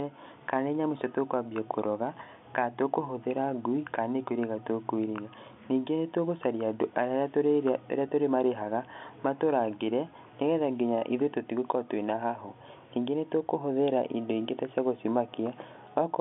ka nĩ nyamũ icio tũkũambia kũroga, ka tũkũhũthĩra ngui, ka nĩkũiriga tũkũiriga. Ningĩ nĩ tũgũcaria andũ arĩa tũrĩ marĩhaga, matũrangĩre, nĩgetha ithuĩ tũtigakorwo twĩna hahũ. Ningĩ nĩ tũkũhũthĩra indo ingĩ ta ciagũcimakia. Okorwo